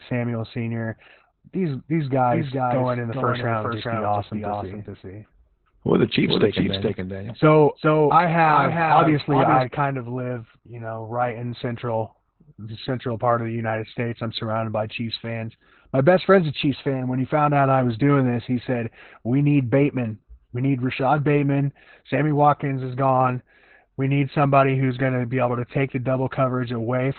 Samuel Sr. These these guys going in the first round would just be awesome to see. Who are the Chiefs taking, Daniel? So I have obviously I kind of live, you know, right in central the central part of the United States. I'm surrounded by Chiefs fans. My best friend's a Chiefs fan. When he found out I was doing this, he said, "We need Bateman. We need Rashod Bateman. Sammy Watkins is gone. We need somebody who's going to be able to take the double coverage away